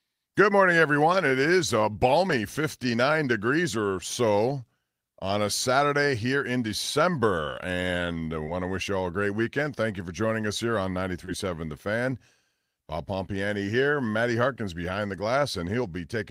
Good morning, everyone. It is a balmy 59 degrees or so on a Saturday here in December. And I want to wish you all a great weekend. Thank you for joining us here on 93.7 The Fan. Bob Pompeani here, Maddie Harkins behind the glass, and he'll be taking